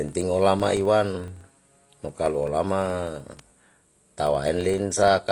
penting olama iwan mo kalo lama tawa en lein sa